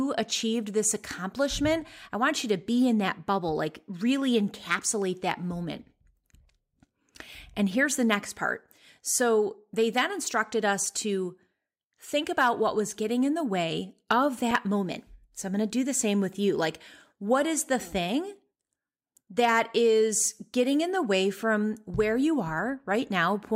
achieved this accomplishment. I want you to be in that bubble, like really encapsulate that moment. And here's the next part. So they then instructed us to think about what was getting in the way of that moment. So I'm going to do the same with you. Like, what is the mm-hmm. thing that is getting in the way from where you are right now,